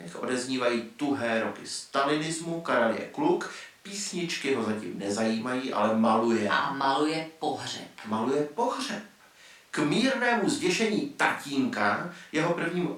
odeznívají tuhé roky stalinismu, Karel je kluk, písničky ho zatím nezajímají, ale maluje. A maluje pohřeb. Maluje pohřeb. K mírnému zděšení tatínka jeho prvním